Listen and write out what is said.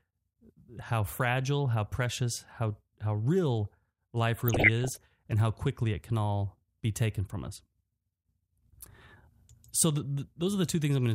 how fragile, how precious, how how real life really is, and how quickly it can all be taken from us. So the, the, those are the two things I'm going